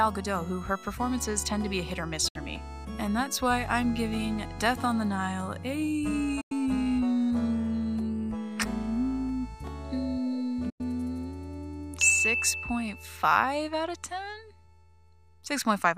Gal Gadot, who her performances tend to be a hit or miss for me. And that's why I'm giving Death on the Nile a. Six point five out of ten. Six point five